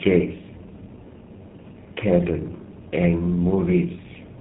Jax Cayden and